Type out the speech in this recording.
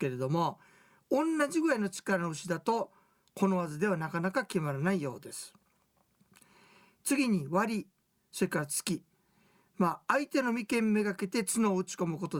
けれども同じぐらいの力の牛だとこの技ではなかなか決まらないようです。次に割りそれから突きまあ相手の眉間めがけて角を打ち込むこと